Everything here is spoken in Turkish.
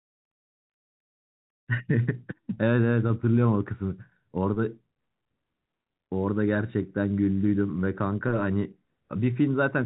Evet evet hatırlıyorum o kısmı. Orada Orada gerçekten güldüydüm ve kanka hani bir film zaten